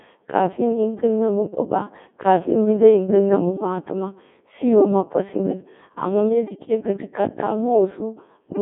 kaafin yi ngə na ma koɓaa, kaafin mudə yi ngə na ma maatəma, siyo. ma kwasi ngən, amma mee ndə kem kə ndə kaɗ ɗa mawaso ndə